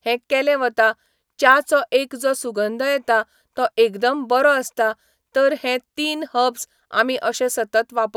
हे केलें वता च्याचो एक जो सुगंध येता तो एकदम बरो आसता तर हे तीन हब्स आमी अशे सतत वापरतात